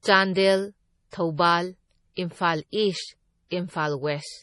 Chandel, Thoubal, Imphal East, Imphal west